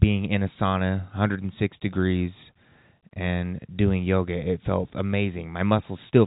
being in a sauna, 106 degrees, and doing yoga. It felt amazing. My muscles still